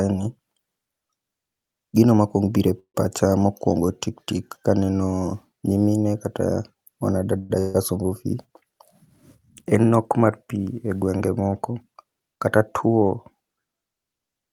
ni, gino makwong bire pacha mokwongo tik tik kaneno nyimine kata wanadada gi ka sombo pi. En nok mar pi e gwenge moko kata tuo